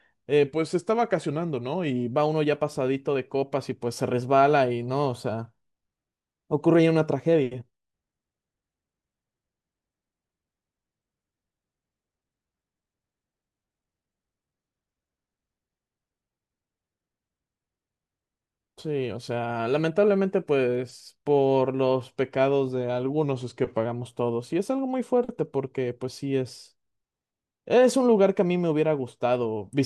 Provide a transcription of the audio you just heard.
eh, pues está vacacionando, ¿no? Y va uno ya pasadito de copas y pues se resbala y no, o sea, ocurre ya una tragedia. Sí, o sea, lamentablemente pues por los pecados de algunos es que pagamos todos y es algo muy fuerte porque pues sí es es un lugar que a mí me hubiera gustado